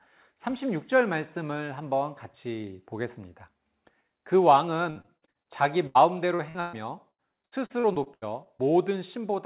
36절 말씀을 한번 같이 보겠습니다. 그 왕은 자기 마음대로 행하며 스스로 높여 모든 신보다